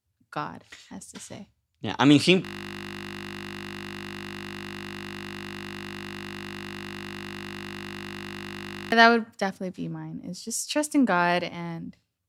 God has to say. Yeah, I mean, sí importa, that would definitely be mine. It's just trust in God and,